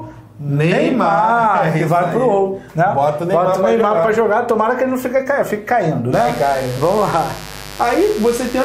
Neymar, Neymar que vai pro gol. Né? Bota o Neymar, Bota o Neymar pra, jogar. pra jogar, tomara que ele não fique, caindo, fique caindo, né? cai, né? Vamos lá. Aí você tenta